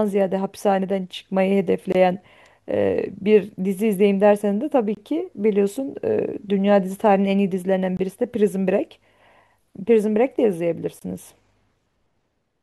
ziyade hapishaneden çıkmayı hedefleyen eee, bir dizi izleyeyim dersen de tabii ki biliyorsun eee, dünya dizi tarihinin en iyi dizilerinden birisi de Prison Break. Prison Break de izleyebilirsiniz.